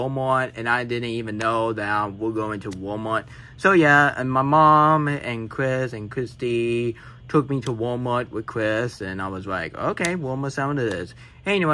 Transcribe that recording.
Walmart and I didn't even know that I was going to Walmart, so yeah, and my mom and Chris and Christy took me to Walmart with Chris, and I was like, okay, Walmart sound this." Anyway,